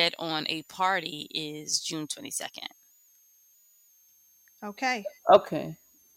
on a party is June twenty second. Okay. Okay.